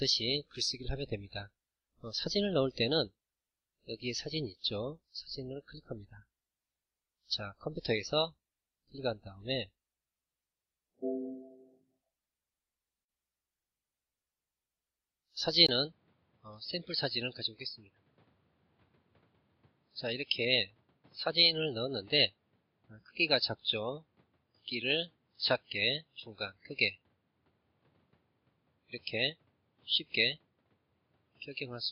이용하듯이 글쓰기를 하면 됩니다. 어, 사진을 넣을 때는 여기 사진 있죠? 사진을 클릭합니다. 자, 컴퓨터에서 클릭한 다음에 사진은 어, 샘플 사진을 가져오겠습니다. 자, 이렇게 사진을 넣었는데 어, 크기가 작죠? 크기를 작게, 중간, 크게 이렇게 쉽게 변경할